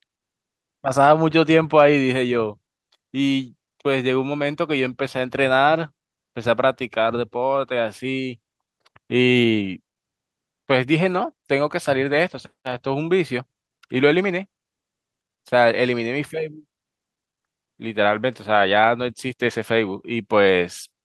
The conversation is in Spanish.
pasaba mucho tiempo ahí, dije yo, y pues llegó un momento que yo empecé a entrenar, empecé a practicar deporte, así, y pues dije, no, tengo que salir de esto, o sea, esto es un vicio, y lo eliminé. O sea, eliminé mi Facebook Literalmente, o sea, ya no existe ese Facebook y pues